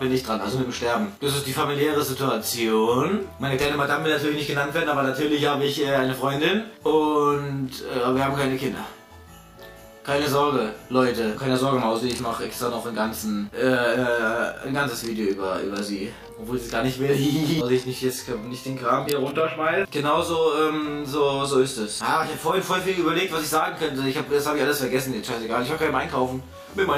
bin ich dran, also mit dem Sterben. Das ist die familiäre Situation. Meine kleine Madame will natürlich nicht genannt werden, aber natürlich habe ich äh, eine Freundin und äh, wir haben keine Kinder. Keine Sorge, Leute. Keine Sorge, Mausi. Ich mache extra noch einen ganzen, äh, äh, ein ganzes Video über, über sie. Obwohl sie es gar nicht will. Dass ich nicht jetzt nicht den Kram hier runterschmeiße. Genauso, ähm, so, so ist es. Ah, ich habe vorhin voll viel überlegt, was ich sagen könnte. Ich hab, das habe ich alles vergessen. Jetzt scheißegal. Ich war gerade im Einkaufen. Mit meiner